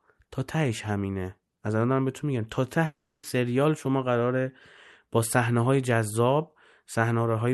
تا تهش همینه از الان دارم بهتون میگم تا ته سریال شما قراره با صحنه های جذاب صحنه های